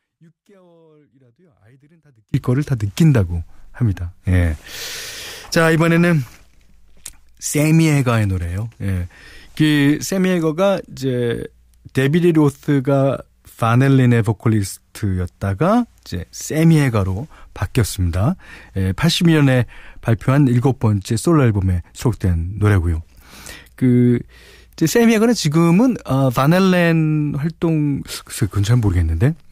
거를 다 느낀다고 합니다. 예. 자 이번에는 세미에거의 노래요. 예. 그 세미에거가 이제 데비리 로스가 바넬린의 보컬리스트 아티스트였다가 이제 세미에가로 바뀌었습니다. 82년에 예, 발표한 일곱 번째 솔로 앨범에 수록된 노래고요. 그 세미에가는 지금은 아, 바넬렌 활동 그건 잘 모르겠는데